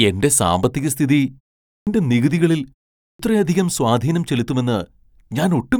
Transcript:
എന്റെ സാമ്പത്തികസ്ഥിതി എന്റെ നികുതികളിൽ ഇത്രയധികം സ്വാധീനം ചെലുത്തുമെന്ന് ഞാൻ ഒട്ടും